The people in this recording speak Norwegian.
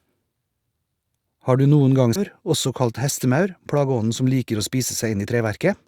Har du noen gang også kalt hestemaur, plageånden som liker å spise seg inn i treverket?